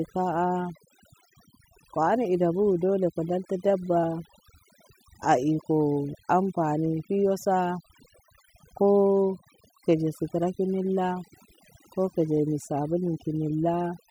ka'a ko ari idabu dole ko ndalto dabba a eko amfani fiyosa ko kiji su tirakin mila ko ki jebu sabulu ki milla